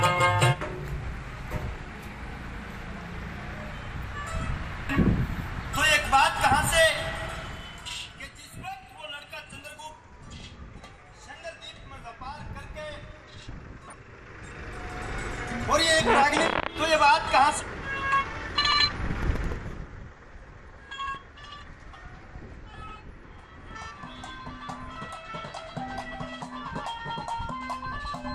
तो बात कहाँ से एक रागनी तो ये बात कहां से